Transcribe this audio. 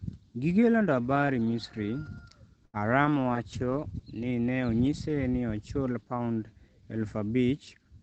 gige lando habari misri, Ahram owacho ni ne onyise ni ochul pound eluf abich